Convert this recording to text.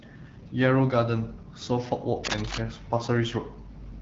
Yarrow Garden Suffolk Walk and Pasir Ris Road